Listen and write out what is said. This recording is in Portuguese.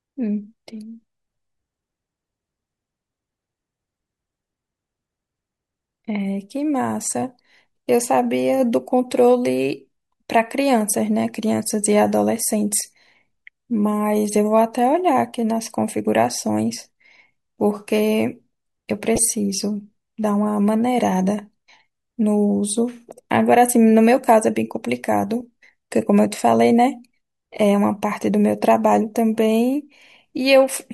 Entendi. É, que massa. Eu sabia do controle para crianças, né? Crianças e adolescentes. Mas eu vou até olhar aqui nas configurações. porque eu preciso dar uma maneirada no uso. Agora, assim, no meu caso é bem complicado, porque como eu te falei, né? É uma parte do meu trabalho também. E eu f-